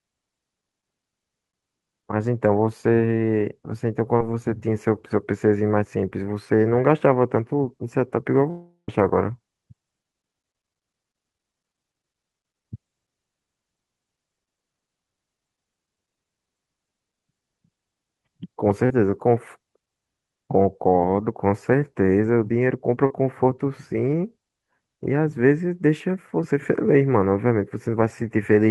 Mas então, você, você então quando você tinha seu, seu PCzinho mais simples, você não gastava tanto em setup igual gasta agora. Com certeza, conf- concordo, com certeza, o dinheiro compra conforto sim, E às vezes deixa você feliz, mano. Obviamente, você não vai se sentir feliz